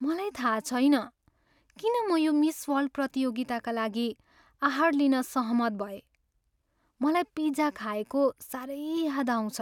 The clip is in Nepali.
मलाई थाहा छैन किन म यो मिस वर्ल्ड प्रतियोगिताका लागि आहार लिन सहमत भएँ। मलाई पिज्जा खाएको साह्रै याद आउँछ।